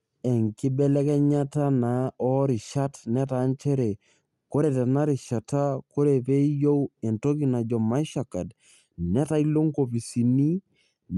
enkibelekenyata oorishat netaa nchere koree tenarishata peyieu entoki najo maisha card nataa ilo nkopisini